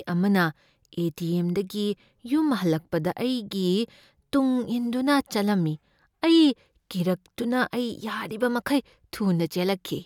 ꯑꯃꯅ A. T. M. ꯗꯒꯤ ꯌꯨꯝ ꯍꯜꯂꯛꯄꯗ ꯑꯩꯒꯤ ꯇꯨꯡꯏꯟꯗꯨꯅ ꯆꯠꯂꯝꯃꯤ꯫ ꯑꯩ ꯀꯤꯔꯛꯇꯨꯅ ꯑꯩ ꯌꯥꯔꯤꯕꯃꯈꯩ ꯊꯨꯅ ꯆꯦꯜꯂꯛꯈꯤ꯫